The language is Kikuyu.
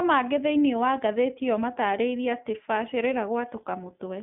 mangĩ thĩĩnĩ wa ngathĩti ĩyo matarĩirĩe atĩ "BACĨRĨRA GWATŨKA MŨTWE"